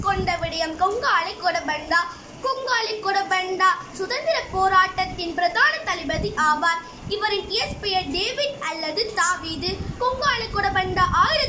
விடயம் கொங்காலை கொடபண்டா கொங்காலை கொடபண்டா சுதந்திர போராட்டத்தின் பிரதான தளபதி ஆவார் இவரின் பெயர் டேவிட் அல்லது தாவீது கொங்காலை கொடபண்டா ஆயிரத்தி